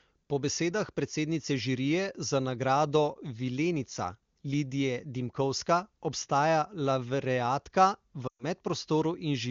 Po besedah predsednice žirije za nagrado vilenica Lidije Dimkovska obstaja lavreatka v medprostoru in